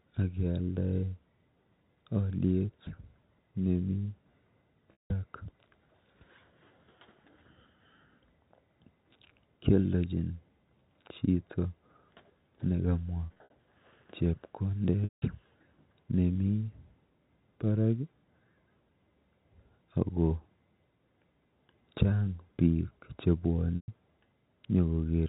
Kioldojin chito nekamwa chepkondet nemi barak ako chang biik chebwone nyokokerjingei.